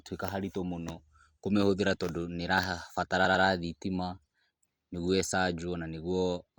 haritũ mũno kũmĩhũthĩra tondũ nĩ harabatara thitima nĩguo ĩcanjwo, na nĩguo